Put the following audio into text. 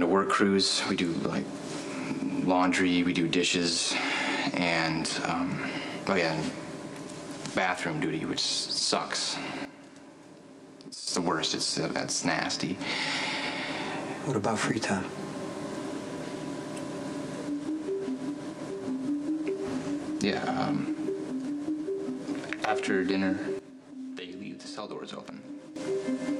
work crews. We do like laundry, we do dishes, and um, oh yeah, bathroom duty, which sucks. It's the worst. It's uh, that's nasty. What about free time? Yeah, um, after dinner, they leave the cell doors open.